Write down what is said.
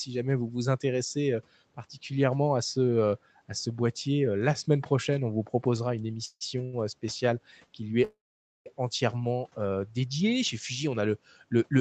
si jamais vous vous intéressez particulièrement à ce, à ce boîtier. La semaine prochaine, on vous proposera une émission spéciale qui lui est entièrement dédiée. Chez Fuji, on a le, le, le,